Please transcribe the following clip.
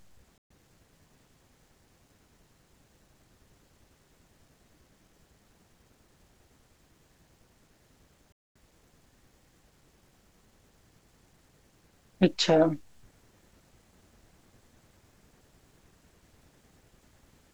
अच्छा